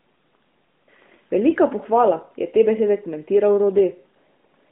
Velika pohvala, je te besede komentiral Rode.